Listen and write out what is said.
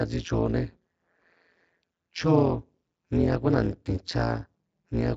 riñan si-chio nej chio ni'ñan kwenta nitin cha ni'ñan